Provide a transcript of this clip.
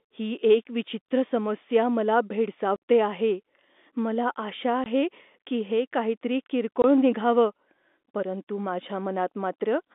ही एक विचित्र समस्या मला भेडसावते आहे. मला आशा आहे की हे काहीतरी किरकोळ निघावं, परंतु माझ्या मनात मात्र